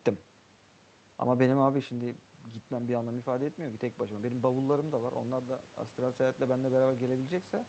gittim. Ama benim abi şimdi gitmem bir anlam ifade etmiyor ki tek başıma. Benim bavullarım da var. Onlar da astral seyahatle benimle beraber gelebilecekse